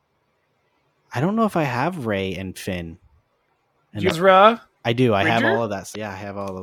I don't know if I have Rey and Finn. And do you Ezra? I do. I Bridger? have all of that Yeah, I have all